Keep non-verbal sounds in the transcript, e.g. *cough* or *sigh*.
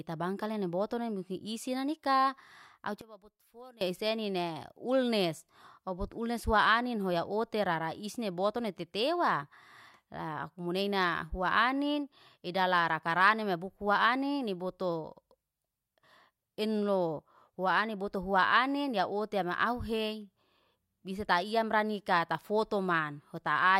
ta bangkalai ne nam boto ne isina nika. Au coba bot fone esenine, ulnes au boto ulnes wa anin hoya otera ra isne, botono tetewa. *hesitation* yak muneina hua anin edala rakai ranim buk fua anin, ni botow. Enlo wa anin boto hua anin, hua anin ya otoya ma auhe *noise* biserta iyamranika ta tafotoman hota